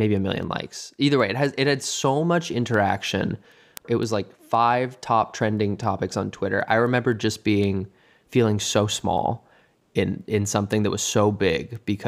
maybe a million likes. Either way, it has it had so much interaction. It was like five top trending topics on Twitter. I remember just being feeling so small in in something that was so big because